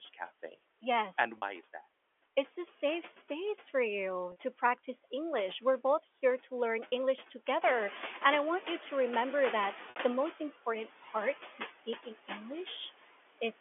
cafe yes and why is that It's a safe space for you to practice English. We're both here to learn English together. And I want you to remember that the most important part to speaking English is